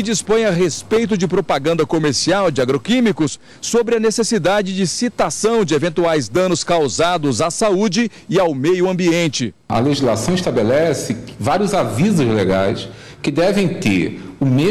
dispõe a respeito de propaganda comercial de agroquímicos sobre a necessidade de citação de eventuais danos causados à saúde e ao meio ambiente. A legislação estabelece vários avisos legais que devem ter o mesmo